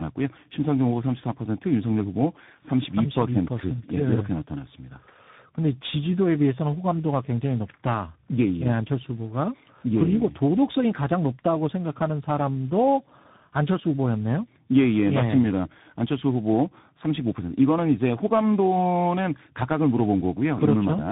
나타났고요. 심상정 후보 34%, 윤석열 후보 32%, 32%. 예, 이렇게 나타났습니다. 근데 지지도에 비해서는 호감도가 굉장히 높다. 예, 예. 예 안철수 후보가 예, 그리고 예. 도덕성이 가장 높다고 생각하는 사람도 안철수 후보였네요. 예, 예, 예, 맞습니다. 안철수 후보 35%. 이거는 이제 호감도는 각각을 물어본 거고요. 그렇죠. 인물마다.